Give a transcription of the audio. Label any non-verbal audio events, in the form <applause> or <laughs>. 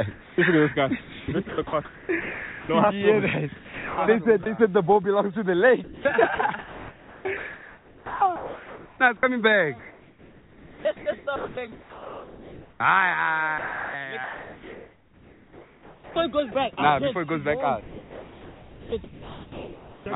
that. Look at this guy. This is the cost. No hassle. Yeah, that. No hassle, they said they said the ball belongs to the legs. oh. <laughs> Nah, it's coming back. Okay, let's, let's stop playing so long and then. Aye, aye, aye, aye. Before it goes back. Nah, before it goes back out. Go back, Get it. Ah, change.